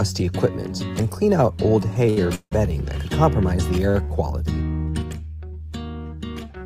rusty equipment and clean out old hay or bedding that could compromise the air quality.